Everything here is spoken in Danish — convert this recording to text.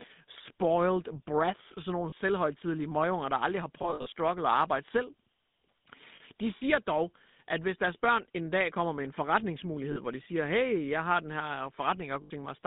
spoiled brats, sådan nogle selvhøjtidlige møgunger, der aldrig har prøvet at struggle og arbejde selv. De siger dog, at hvis deres børn en dag kommer med en forretningsmulighed, hvor de siger, hey, jeg har den her forretning, jeg kunne tænke mig at